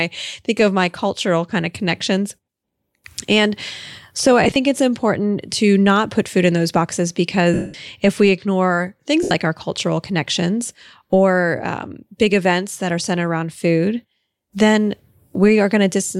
I think of my cultural kind of connections. And so I think it's important to not put food in those boxes because if we ignore things like our cultural connections or um, big events that are centered around food, then we are going to distance